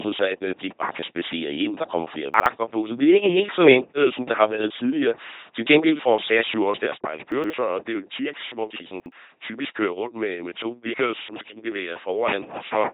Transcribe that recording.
så at de ikke bare kan spacere ind. Der kommer flere vagter på, så det er ikke helt så nemt, øh, som det har været tidligere. Til gengæld får SAS jo også deres egne køretøjer, og det er jo jeeps, hvor de sådan typisk kører rundt med, med to Vickers maskingeværer foran, og så